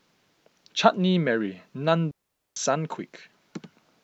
Chutney Mary Nandos Sunquick